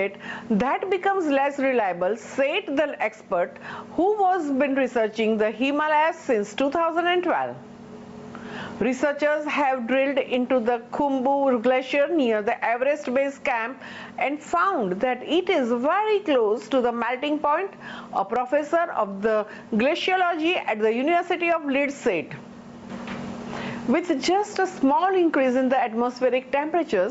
that becomes less reliable, said the expert who has been researching the Himalayas since 2012. Researchers have drilled into the Khumbu Glacier near the Everest Base Camp and found that it is very close to the melting point, a professor of the glaciology at the University of Leeds said. With just a small increase in the atmospheric temperatures,